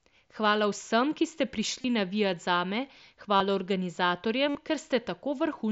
Hvala vsem, ki ste prišli navijat zame, hvala organizatorjem, ker ste tako